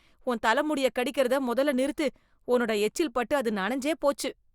! உன் தல முடியக் கடிக்கறத மொதல்ல நிறுத்து. உன்னோட எச்சில் பட்டு அது நனஞ்சே போச்சு.